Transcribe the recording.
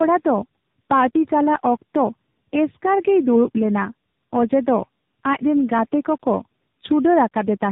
ᱠᱚᱲᱟ ᱫᱚ ᱯᱟᱨᱴᱤ ᱪᱟᱞᱟᱜ ᱚᱠᱛᱚ ᱮᱥᱠᱟᱨᱜᱮᱭ ᱫᱩᱲᱩᱵ ᱞᱮᱱᱟ ᱚᱡᱮᱫᱚ ᱟᱡ ᱨᱮᱱ ᱜᱟᱛᱮ ᱠᱚᱠᱚ ᱪᱷᱩᱰᱟᱹᱨ ᱟᱠᱟᱫᱮ